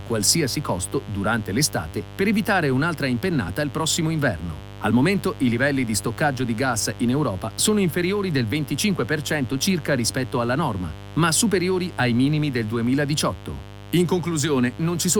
qualsiasi costo durante l'estate per evitare un'altra impennata il prossimo inverno. Al momento i livelli di stoccaggio di gas in Europa sono inferiori del 25% circa rispetto alla norma, ma superiori ai minimi del 2018. In conclusione, non ci sono